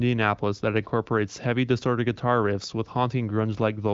Indianapolis that incorporates heavy distorted guitar riffs with haunting grunge-like